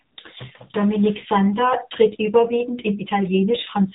Dominique Sanda tritt überwiegend in italienisch-französischen